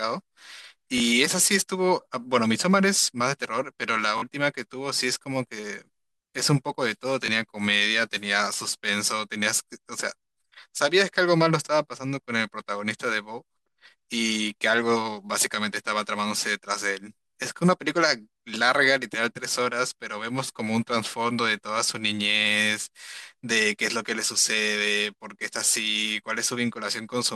sacado. Y esa sí estuvo, ah, bueno, Midsommar es más de terror, pero la última que tuvo sí es como que es un poco de todo. Tenía comedia, tenía suspenso, tenías, que- o sea, sabías que algo malo estaba pasando con el protagonista de Bob y que algo básicamente estaba tramándose detrás de él. Es que una película larga, literal tres horas, pero vemos como un trasfondo de toda su niñez, de qué es lo que le sucede, por qué está así, cuál es su vinculación con su